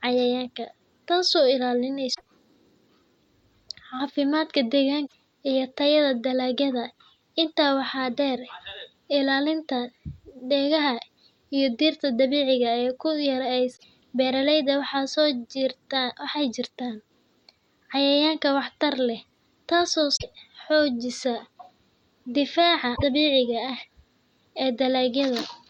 cayayanga, taaso ilalineysoh cafimadka daganga iyo tayada dalagyada inta waxa deer ilalinta deegah iyo dabeceika oo kuyaloh aysan beraleyda waxayjirtan cayayanga waxtar leeh taaso xoojisah defaca dabeceika ah ee dalagyada.